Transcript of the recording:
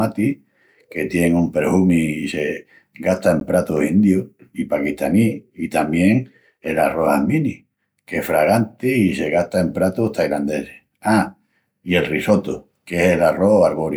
basmati, que tien un perhumi i se gasta en pratus indius i paquistanís; i tamién el arrós jasmini, qu'es fraganti i se gasta en pratus tailandesis. A, i el risottu, qu'es el arrós arboriu.